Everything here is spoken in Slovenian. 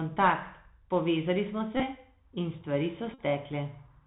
kontakt, povezali smo se in stvari so stekle.